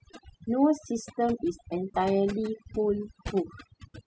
no system is entirely foolproof